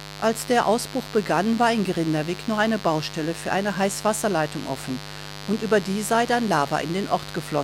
Als der Ausbruch begann, war in Grinderweg nur eine Baustelle für eine Heißwasserleitung offen und über die sei dann Lava in den Ort geflossen,